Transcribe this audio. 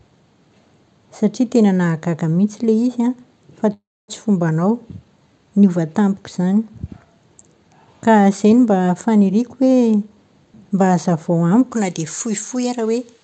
Satria tena nahagaga mihitsy ilay izy an, fa tsy fombanao. Niova tampoka izany. Ka izay no mba faniriako hoe, mba hazavao amiko na dia fohifohy ary hoe